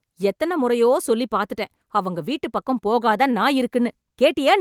எத்தன மொறையோ சொல்லி பாத்துட்டேன். அவங்க வீட்டு பக்கம் போகாத நாய் இருக்குன்னு, கேட்டியா